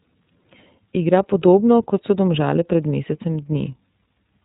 Igra podobno, kot so Domžale pred mesecem dni.